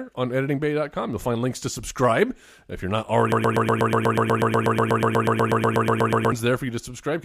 on editingbay.com. You'll find links to subscribe. If you're not already buttons there for you to subscribe.